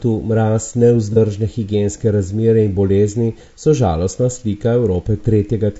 mraz, nevzdržne higienske razmere in bolezni so žalostna slika Evrope tretjega